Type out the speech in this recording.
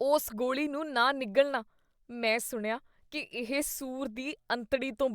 ਉਸ ਗੋਲੀ ਨੂੰ ਨਾ ਨਿਗਲਨਾ । ਮੈਂ ਸੁਣਿਆ ਕੀ ਇਹ ਸੂਰ ਦੀ ਅੰਤੜੀ ਤੋਂ